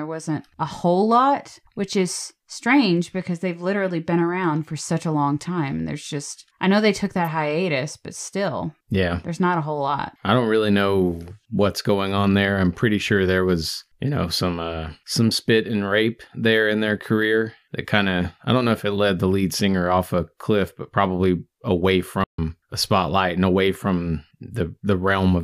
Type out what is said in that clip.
wasn't a whole lot, which is strange because they've literally been around for such a long time. There's just, I know they took that hiatus, but still, yeah, there's not a whole lot. I don't really know what's going on there. I'm pretty sure there was you know some uh some spit and rape there in their career that kind of i don't know if it led the lead singer off a cliff but probably away from a spotlight and away from the the realm of